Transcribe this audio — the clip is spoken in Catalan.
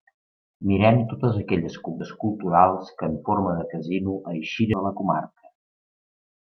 Mirem totes aquelles conquestes culturals que en forma de casino eixiren de la comarca.